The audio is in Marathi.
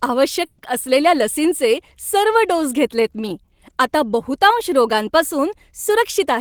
आवश्यक असलेल्या लसींचे सर्व डोस घेतलेत मी. आता बहुतांश रोगांपासून सुरक्षित आहे